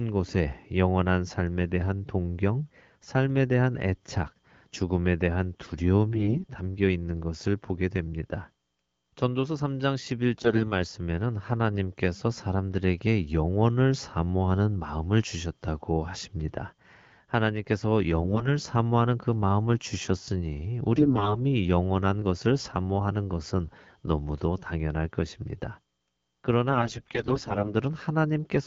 곳에 영원한 삶에 대한 동경, 삶에 대한 애착, 죽음에 대한 두려움이 담겨 있는 것을 보게 됩니다. 전도서 3장 11절의 말씀에는 하나님께서 사람들에게 영원을 사모하는 마음을 주셨다고 하십니다. 하나님께서 영원을 사모하는 그 마음을 주셨으니 우리 마음이 영원한 것을 사모하는 것은 너무도 당연할 것입니다. 그러나 아쉽게도 사람들은 하나님께서